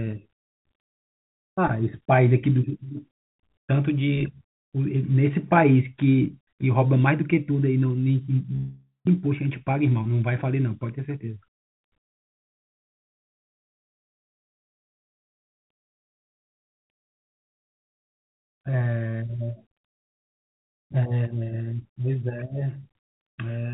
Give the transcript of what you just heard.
ah, esse país aqui do tanto de o- nesse país que, que rouba mais do que tudo aí no, ni- de imposto que a gente paga, irmão, não vai falir não, pode ter certeza. É, é, pois é,